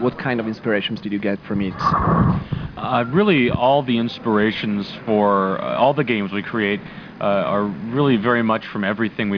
what kind of inspirations did you get from it? Uh, really, all the inspirations for uh, all the games we create uh, are really very much from everything we've